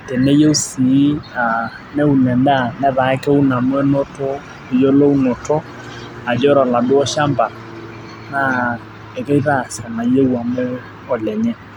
teneyieu sii neun edaa neun amu enoto naa eyiolou noto ajo ore oladuo shamba naa kitaas enayieu ,amu olenye